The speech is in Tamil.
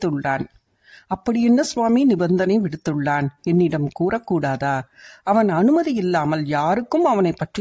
வைத்துள்ளான் அப்படி என்ன சுவாமி நிபந்தனை விடுத்துள்ளான் என்னிடம் கூறக்கூடாதா அவன் அனுமதி இல்லாமல் யாருக்கும் அவனை பற்றி